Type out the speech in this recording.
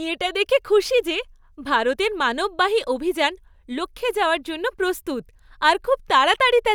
এটা দেখে খুশি যে ভারতের মানববাহী অভিযান লক্ষ্যে যাওয়ার জন্য প্রস্তুত আর খুব তাড়াতাড়ি তা